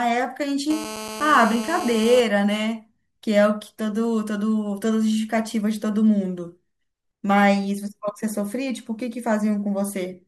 época a gente, ah, brincadeira, né? Que é o que todo, todo, todas as justificativa de todo mundo. Mas você falou que você sofria, tipo, o que que faziam com você?